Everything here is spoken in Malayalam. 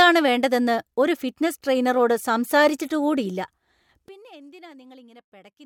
എന്താണ് വേണ്ടതെന്ന് ഒരു ഫിറ്റ്നസ് ട്രെയിനറോട് സംസാരിച്ചിട്ടു കൂടി ഇല്ല ,പിന്നെ എന്തിനാ നിങ്ങൾ ഇങ്ങനെ പെടയ്ക്കുന്നെ?